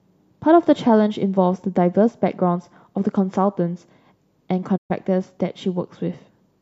part of the challenge involves the diverse backgrounds of the consultants and contractors that she works with